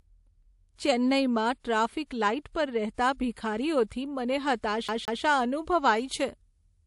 ચેન્નાઈમાં traffic light પર રહેતા ભિખારીઓથી મને હતાશા અનુભવાય છે.